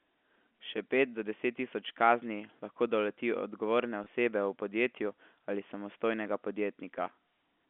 Še pet do deset tisoč kazni lahko doleti odgovorne osebe v podjetju ali samostojnega podjetnika.